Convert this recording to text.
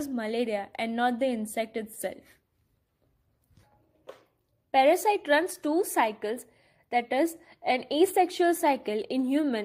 malaria and not the insect itself. Parasite runs two cycles that is an asexual cycle in human